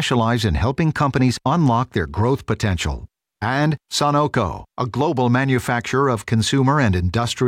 specialize in helping companies unlock their growth potential. And Sonoco, a global manufacturer of consumer and industrial